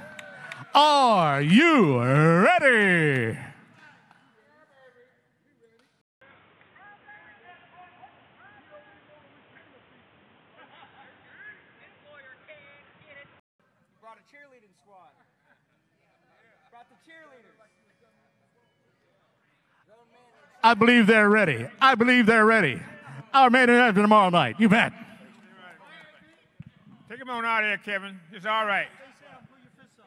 Are you ready? I believe they're ready. I believe they're ready. Our main event tomorrow night. You bet. Take a on out of here, Kevin. It's all right.